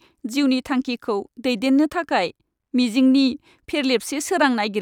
जिउनि थांखिखौ दैदेन्नो थाखाय मिजिंनि फेरलेबसे सोरां